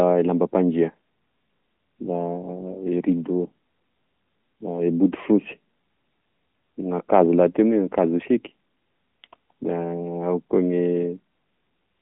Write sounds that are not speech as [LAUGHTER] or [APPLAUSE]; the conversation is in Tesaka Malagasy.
lambampandria, [HESITATION] e rideau, e bodofotsy, akanzo lateo moa akanzo siky, da ao koa gne